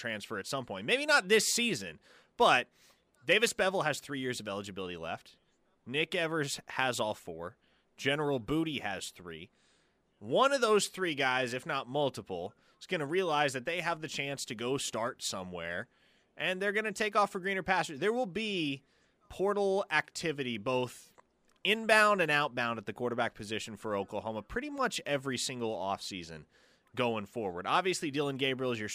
transfer at some point. Maybe not this season, but Davis Beville has three years of eligibility left. Nick Evers has all four. General Booty has three. One of those three guys, if not multiple, is going to realize that they have the chance to go start somewhere, and they're going to take off for greener pastures. There will be portal activity both inbound and outbound at the quarterback position for Oklahoma pretty much every single offseason going forward. Obviously, Dillon Gabriel is your